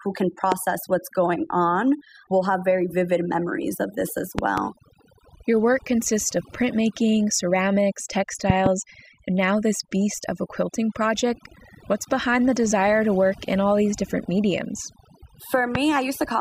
who can process what's going on will have very vivid memories of this as well. Your work consists of printmaking, ceramics, textiles, and now this beast of a quilting project. What's behind the desire to work in all these different mediums? For me, I used to call